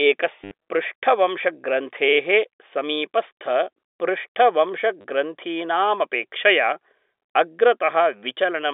एकस्य पृष्ठवंशग्रन्थेः समीपस्थपृष्ठवंशग्रन्थीनामपेक्षया अग्रतः विचलनम्